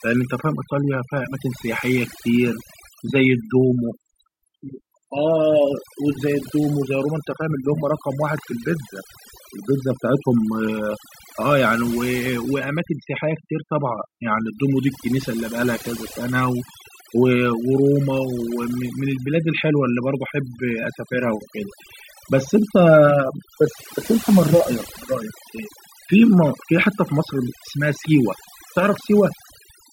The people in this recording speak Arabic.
لان انت فاهم ايطاليا فيها اماكن سياحيه كتير زي الدومو و... اه وزي الدومو زي روما انت فاهم اللي هم رقم واحد في البيتزا البيتزا بتاعتهم اه آه، يعني و... واماكن سياحيه كتير طبعا يعني الدومو دي الكنيسه اللي بقى لها كذا سنه و... و... وروما ومن البلاد الحلوه اللي برضه احب اسافرها وكده بس انت بس بس انت من رايك من رايك إيه؟ في م... في حته في مصر اسمها سيوه تعرف سيوه؟